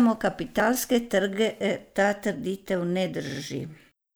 kapitalske trge, ta trditev ne drži.